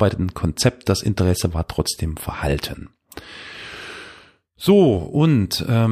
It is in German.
überarbeiteten Konzept, das Interesse war trotzdem verhalten. So und